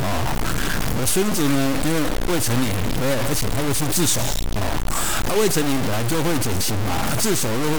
哦，我孙子呢，因为未成年对，而且他又是自首哦啊，未成年本来就会减刑嘛啊，自首又会